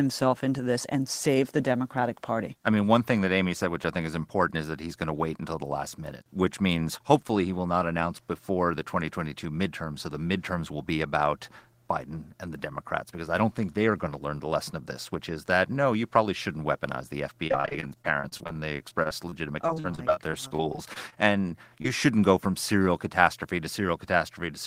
himself into this and save the Democratic Party. I mean, one thing that Amy said, which I think is important, is that he's going to wait until the last minute, which means hopefully he will not announce before the 2022 midterms. So the midterms will be about Biden and the Democrats because I don't think they are going to learn the lesson of this, which is that no, you probably shouldn't weaponize the FBI against parents when they express legitimate oh concerns oh about God. their schools. And you shouldn't go from serial catastrophe to serial catastrophe to